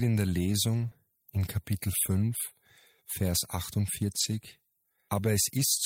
in der Lesung in Kapitel 5 Vers 48, aber es ist